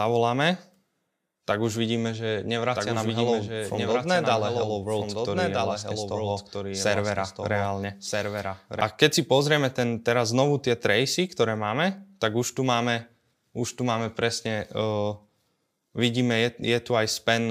zavoláme, tak už vidíme, že nevracia nám hello from .NET, ale hello world, ktorý je vlastne z toho servera reálne. A keď si pozrieme ten, teraz znovu tie tracy, ktoré máme, tak už tu máme, už tu máme presne, uh, vidíme, je, je tu aj span